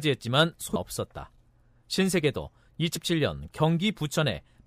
했지만 소용이 없었다. 신세계도 2017년 경기 부천에